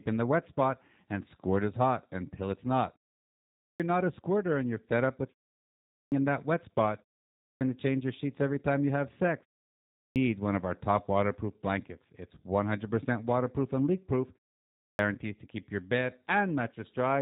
in the wet spot and squirt is hot until it's not. you're not a squirter and you're fed up with sleeping in that wet spot to change your sheets every time you have sex, need one of our top waterproof blankets. It's 100% waterproof and leak-proof, guarantees to keep your bed and mattress dry